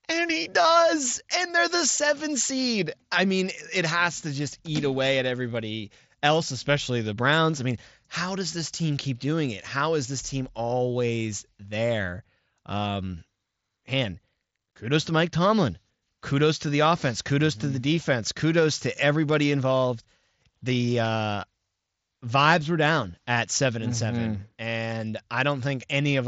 And he does. And they're the seven seed. I mean, it has to just eat away at everybody else, especially the Browns. I mean, how does this team keep doing it? How is this team always there? Um, man, kudos to Mike Tomlin. Kudos to the offense. Kudos mm-hmm. to the mm-hmm. defense. Kudos to everybody involved. The uh, vibes were down at seven and mm-hmm. seven, and I don't think any of